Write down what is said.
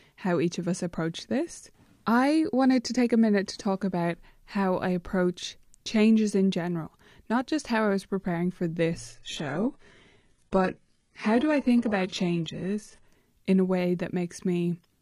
how each of us approach this. I wanted to take a minute to talk about how I approach changes in general, not just how I was preparing for this show, but how do I think about changes in a way that makes me